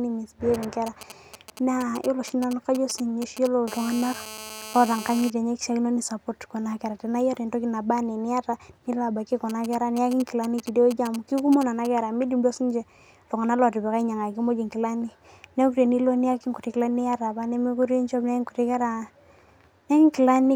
nei misbehave inkera naa iyiolo oshi nanu kaojo oshi ore iltung'ana otaa inkang'itie enye keishakino support kuna kera tenayata entoki naba anaa eniata nilo abaki kuna kera niyakj inkilani tidieweji amu kikumok nena kera midim duo sii ninye iltung'ana otipika ainyangaki muj inkilani neeku tenilo niaki kuti kilani niyata apa nemekure. Inchop niyaki inkilani